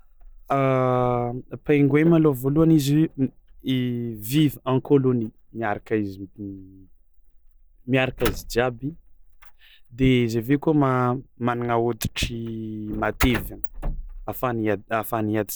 Pingouin malôha voalohany izy m- i- vive en colonie miaraka izy to- miaraka izy jiaby de izy avy eo koa ma- managna hôditry mateviny ahafahany hia- ahafahany hiady